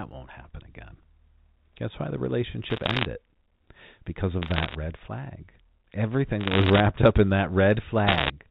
won't happen again. Guess why the relationship ended? Because of that red flag. Everything that was wrapped up in that red flag,